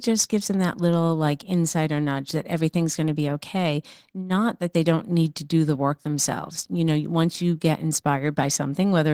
just gives them that little like insight or nudge that everything's going to be okay not that they don't need to do the work themselves you know once you get inspired by something whether